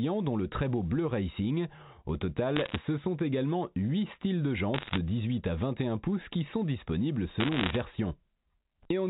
dont le très beau bleu racing. Au total, ce sont également 8 styles de jantes de 18 à 21 pouces qui sont disponibles selon les versions. Et on